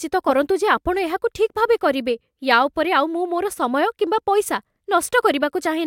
ନିଶ୍ଚିତ କରନ୍ତୁ ଯେ ଆପଣ ଏହାକୁ ଠିକ୍ ଭାବେ କରିବେ। ୟା' ଉପରେ ଆଉ ମୁଁ ମୋର ସମୟ କିମ୍ବା ପଇସା ନଷ୍ଟ କରିବାକୁ ଚାହେଁନା।